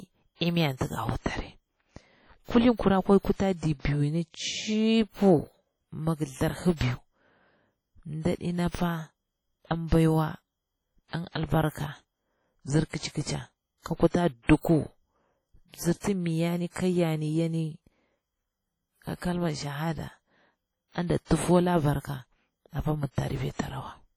to ɗimi anti ga wutari, kulin kurari dawa kutadir biu tahippi mi ngi tharhi biu mɗaɗi napa dan bwaiwa dan albarka, mzir ƙicikita ka kuta dukku apa mzir ti mayanni ko yonni ka kalman shahada anti nda tufula baka apa muktari betra wa,